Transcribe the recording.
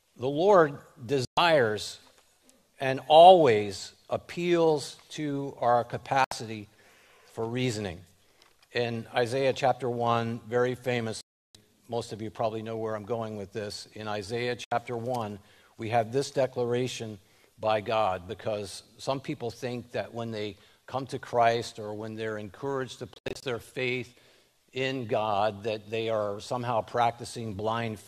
The Lord desires and always appeals to our capacity for reasoning. In Isaiah chapter 1, very famously, most of you probably know where I'm going with this. In Isaiah chapter 1, we have this declaration by God because some people think that when they come to Christ or when they're encouraged to place their faith in God that they are somehow practicing blind